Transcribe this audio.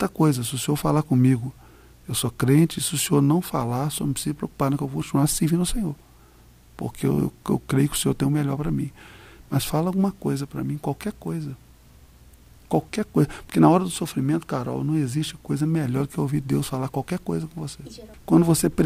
coisa, se o Senhor falar comigo, eu sou crente, e se o Senhor não falar, o Senhor não precisa preocupar, não, que eu vou continuar servindo ao Senhor. Porque eu, eu creio que o Senhor tem o melhor para mim. Mas fala alguma coisa para mim, qualquer coisa. Qualquer coisa. Porque na hora do sofrimento, Carol, não existe coisa melhor que ouvir Deus falar qualquer coisa com você. Quando você